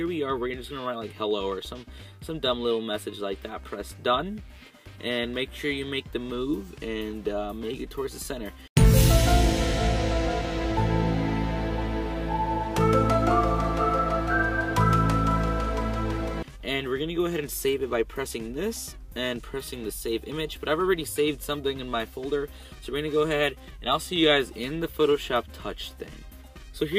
we are, we're just gonna write like hello or some, some dumb little message like that, press done, and make sure you make the move and uh, make it towards the center. and we're gonna go ahead and save it by pressing this and pressing the save image but I've already saved something in my folder so we're gonna go ahead and I'll see you guys in the Photoshop touch thing so here